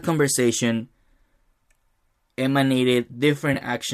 conversation emanated different actions